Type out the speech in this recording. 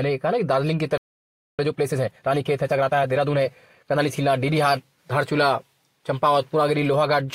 मैंने कहा ना कि दार्जिलिंग की तरह जो प्लेसेस हैं रानी खेत है चक्राता है देहरादून है कनाली छीला डीडीहाट धारचूला चंपावत पुरागिरी लोहाघाट